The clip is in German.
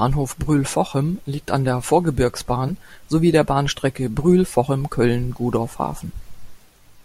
Bahnhof "Brühl-Vochem" liegt an der Vorgebirgsbahn sowie der Bahnstrecke Brühl-Vochem–Köln-Godorf Hafen.